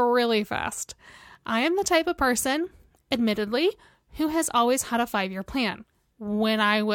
really fast. I am the type of person, admittedly, who has always had a five year plan. When I